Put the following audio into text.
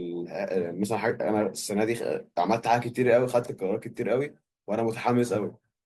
ال... مثلا حاجة انا السنه دي عملت حاجات كتير قوي خدت قرارات كتير قوي وانا متحمس قوي